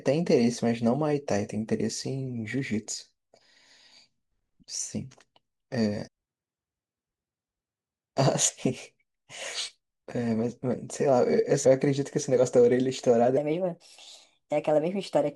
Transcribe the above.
até interesse, mas não Muay Thai, tenho interesse em Jiu-Jitsu. Sim. É, assim, é, mas, mas, sei lá, eu, assim, eu acredito que esse negócio da orelha estourada é a mesma, é aquela mesma história